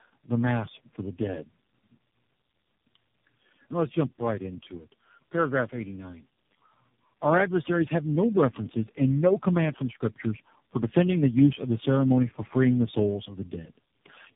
the Mass for the dead. And let's jump right into it. Paragraph 89. Our adversaries have no references and no command from scriptures for defending the use of the ceremony for freeing the souls of the dead.